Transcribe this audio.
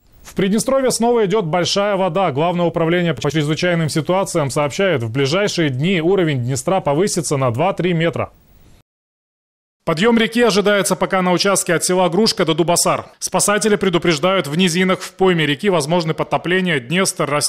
Приднестровье снова идет большая вода. Главное управление по чрезвычайным ситуациям сообщает, в ближайшие дни уровень Днестра повысится на 2-3 метра. Подъем реки ожидается пока на участке от села Грушка до Дубасар. Спасатели предупреждают, в низинах в пойме реки возможны подтопления. Днестр